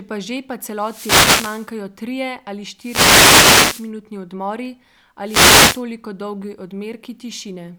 pa že, pa celoti res manjkajo trije ali štirje vsaj petminutni odmori ali prav toliko dolgi odmerki tišine.